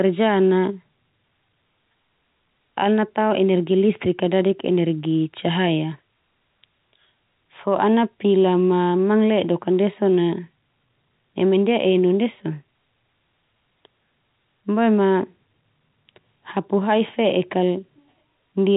kerja na ana tao energi listrik a dadik energi cahaya. Fo ana pila ma mangledok ka ndia so na neme ndia enon ndia so. Boe ma hapu hai fe'ek kal